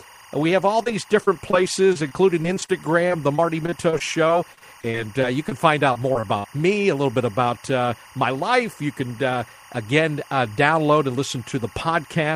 We have all these different places, including Instagram, The Marty Minto Show. And uh, you can find out more about me, a little bit about uh, my life. You can, uh, again, uh, download and listen to the podcast